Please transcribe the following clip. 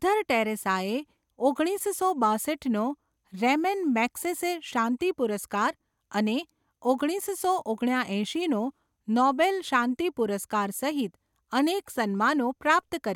mother ટેરેસાએ ઓગણીસો બાસઠનો રેમન મેગ્સેસે શાંતિ પુરસ્કાર અને ઓગણીસસો ઓગણ્યા એંશીનો નોબેલ શાંતિ પુરસ્કાર સહિત અનેક સન્માનો પ્રાપ્ત